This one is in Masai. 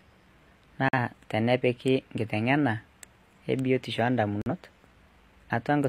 naa tenepiki nkiteng'ena ebiotisho ondamunot atua